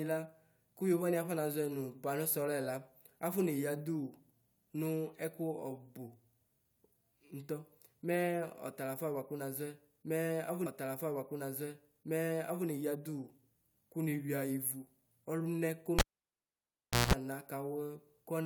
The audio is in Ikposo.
ku yovo wani afɔnazɔɛ nu pano sɔlɛr la afɔne yadʋ wu nu ɛkʋ ɔbʋ ntɔ, mɛ ɔtalafa buaku nazɔɛ mɛ afɔ neya duwu kunewia ivʋ ɔlʋnɛ kono afɔnana kawʋ kɔna